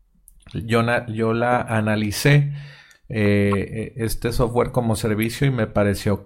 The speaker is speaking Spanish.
yo, la analicé, eh, este software como servicio, y me pareció